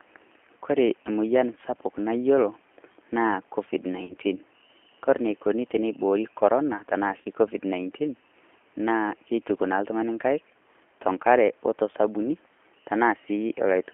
Kore moyian sapuk naiyeloo naa COVID-19. Kore neikoni teneboori korana tana sii COVID-19 naa keituuk naa ltung'ani nkaik to nkaare oto sabuni tanaa sii eloo